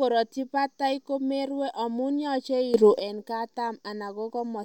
ngoratyi batai ko merue amun yache iru en katam anan ko